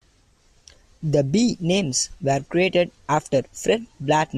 The "b" names were created after Fred Blattner,